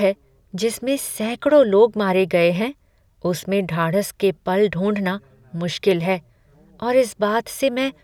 है जिसमें सैकड़ों लोग मारे गए हैं, उसमें ढाढ़स के पल ढूँढना मुश्किल है और इस बात से मैं